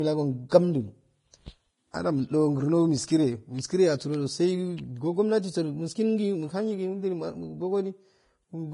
mulmelago gamjudu ajamwdo grno miskiri miskiri asuro saigo gonatiso ju miskingi muh anigi mediligi ma logoji uru